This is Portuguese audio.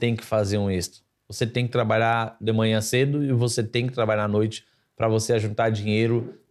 tem que fazer um extra. Você tem que trabalhar de manhã cedo e você tem que trabalhar à noite para você juntar dinheiro